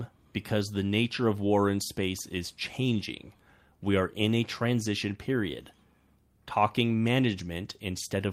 because the nature of war in space is changing. We are in a transition period. Talking management instead of